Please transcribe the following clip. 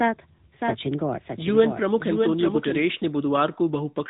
साथ सचिन गौड़ यूएन प्रमुख Antonio Guterres ने बुधवार को